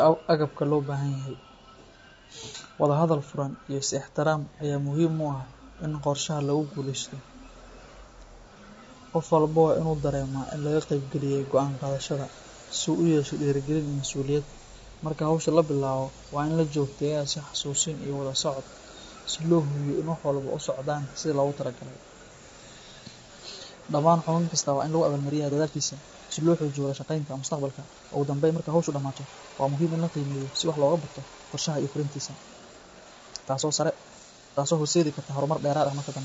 agabka loo baahan yahay. Wadahadal furan iyo is ixtiraam ayaa muhiim u ah in qorshaha lagu guuleysto. Qof walba waa in uu dareemaa in laga qaybgeliyay go’aan qaadashada, si uu u yeesho dhiirigelin iyo masuuliyad. Marka hawsha la bilaabo, waa in la joogteeyaa is xasuusin iyo wada socod si loo hubiyo in wax walba u socdaan sida loogu talagalay. Dhammaan xubin kasta waa in lagu abaalmariyaa dadaalkiisa si loo xoojiyo wada shaqeynta mustaqbalka. Ugu dambayn, marka hawshu dhamaato, waa muhiim in la is qiimeeyo si wax looga barto qorshaha iyo fulintiisa, taas oo horseedi karta horumar dheeraad ah mararka dambe.